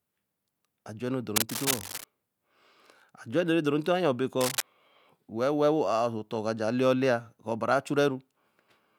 ajar nudor ru ntito yoō, ānu ra dor ru ntitoō be ku we-l we-l woāa ēar so otor oka ja si leyaā olēe yea ku obari a chune ru re